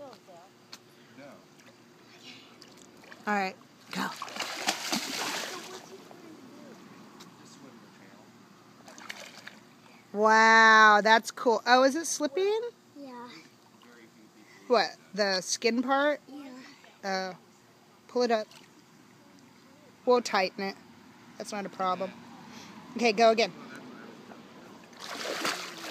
All right, go. Wow, that's cool. Oh, is it slipping? Yeah. What, the skin part? Yeah. Uh, pull it up. We'll tighten it. That's not a problem. Okay, go again.